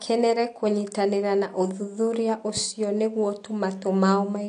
makenere kũnyitanĩra na ũthuthuria ũcio nĩguo tu matũ mao